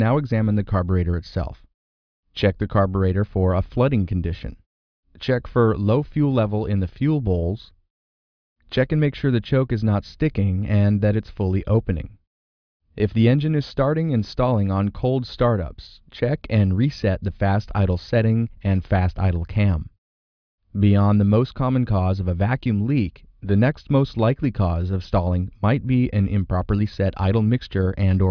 now examine the carburetor itself. Check the carburetor for a flooding condition. Check for low fuel level in the fuel bowls. Check and make sure the choke is not sticking and that it's fully opening. If the engine is starting and stalling on cold startups, check and reset the fast idle setting and fast idle cam. Beyond the most common cause of a vacuum leak, the next most likely cause of stalling might be an improperly set idle mixture and or